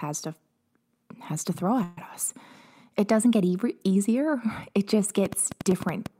has to has to throw at us. It doesn't get e- easier. It just gets different, different